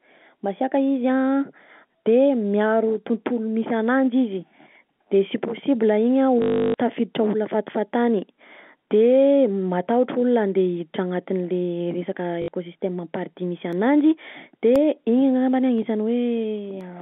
masiaka izy an, de miaro tontolo misy ananjy izy, de tsy posible iny an, ho tafiditra olona fatifatagny, de matahotra olona andeha hiditra anatin’ny le resaka ékoistèma amin’ny party misy ananjy, de iny angambany anisan’ny hoe: a